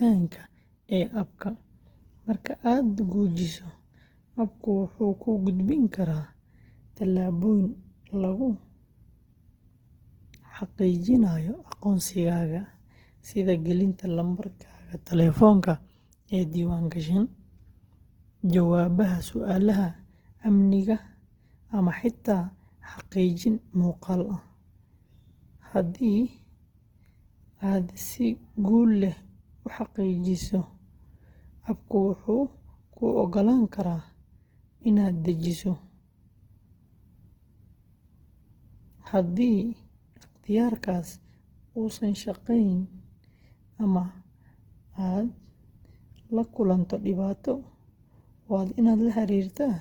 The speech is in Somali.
ee app-ka; marka aad gujiso, app-ku wuxuu kuu gudbin karaa tallaabooyin lagu xaqiijinayo aqoonsigaaga, sida gelinta lambarkaaga taleefanka ee diiwaangashan, jawaabaha su’aalaha amniga ama xitaa xaqiijin muuqaal ah; haddii aad si guul leh u xaqiijiso, app-ku wuxuu kuu oggolaan karaa inaad dejiso mid cusub haddii ikhtiyaarkaas uusan shaqeyn ama aad la kulanto dhibaato, waa inaad la xiriirtaa